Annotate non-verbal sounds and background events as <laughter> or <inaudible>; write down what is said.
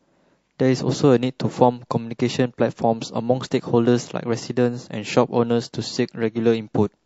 there is also a need to form communication platforms among <unintelligible> like residents and shop owners to seek regular input